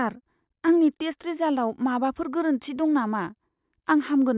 आंनि टेस्ट रिजाल्टआव माबाफोर गोरोन्थि दं नामा? आं हामगोन